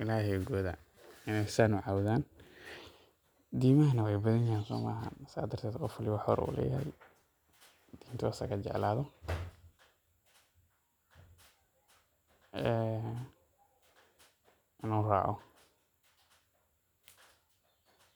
Ilaahigooda. Diimahuna way badan yihiin. Sidaas darteed, qof kasta xor buu u yahay tii asaga uu jeclaado inuu raaco.